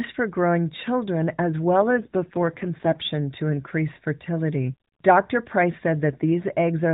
for growing children as well as before conception to increase fertility. Dr. Price said that these eggs are